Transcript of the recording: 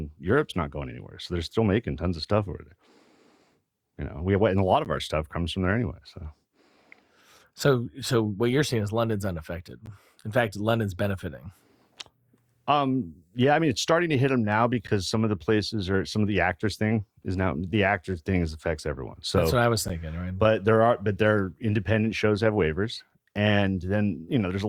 Europe's not going anywhere. So they're still making tons of stuff over there. You know, we have and a lot of our stuff comes from there anyway. So, so, so what you're seeing is London's unaffected. In fact, London's benefiting. Um, yeah, I mean, it's starting to hit them now because some of the places or some of the actors thing is now the actors thing is affects everyone. So that's what I was thinking, right? But there are, but their independent shows have waivers, and then you know, there's a